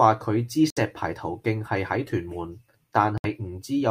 話佢知石排頭徑係喺屯門，但係唔知有